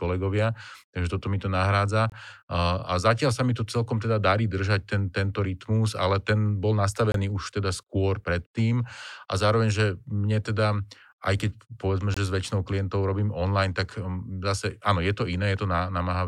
kolegovia, takže toto mi to nahrádza. A, a zatiaľ sa mi to celkom teda darí držať ten, tento rytmus, ale ten bol nastavený už teda skôr predtým a zároveň, že mne teda aj keď povedzme, že s väčšinou klientov robím online, tak um, zase, áno, je to iné, je to namáhavejšie,